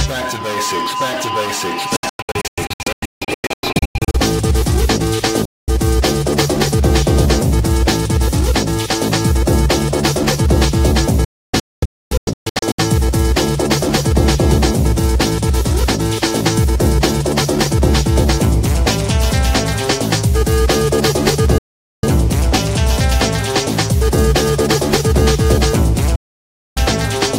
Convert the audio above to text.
basics, back to basics.